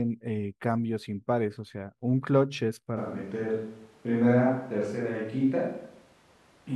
eh, cambios impares. O sea, un clutch es para meter primera, tercera y quinta, y